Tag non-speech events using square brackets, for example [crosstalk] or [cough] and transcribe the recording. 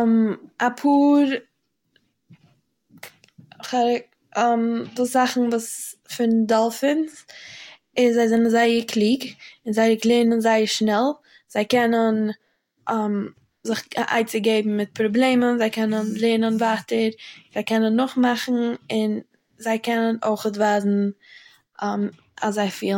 [hesitation] אפאהר pause כ-זאכן וואס פון דאלפין איז זיי זענען זייער קליג זיי לערנען זייער שנעל זיי קענען [hesitation] זיך אן עצה געבן מיט פראבלעמען זיי קענען לערנען ווייטער זיי קענען נאכמאכן און זיי קענען אויכעט ווייזן אז זיי פילט